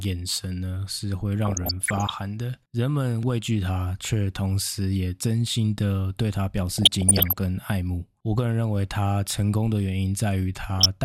眼神呢，是会让人发寒的。人们畏惧他，却同时也真心的对他表示敬仰跟爱慕。我个人认为他成功的原因在于他待